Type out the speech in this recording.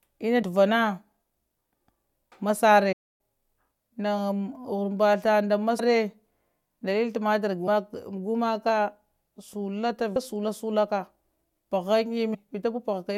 inna dava nana masare hurbatha nda masare nda li tamat ar guwa gumaka shullata shuluswe aka phan emmi vita phanpahaka